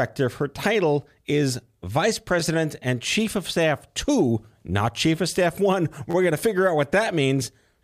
perspective, her title is Vice President and Chief of Staff 2, not Chief of Staff 1. We're going to figure out what that means.